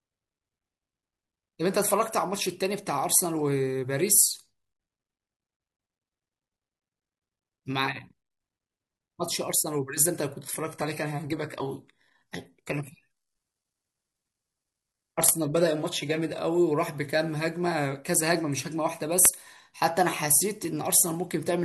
طب انت اتفرجت على الماتش التاني بتاع ارسنال وباريس مع ماتش ارسنال وباريس ده انت كنت اتفرجت عليه كان هيعجبك قوي كان ارسنال بدأ الماتش جامد قوي وراح بكام هجمه كذا هجمه مش هجمه واحده بس حتى انا حسيت ان ارسنال ممكن تعمل